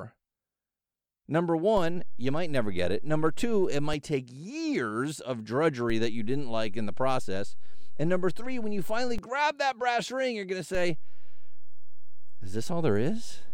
Number one, you might never get it. Number two, it might take years of drudgery that you didn't like in the process. And number three, when you finally grab that brass ring, you're going to say, is this all there is?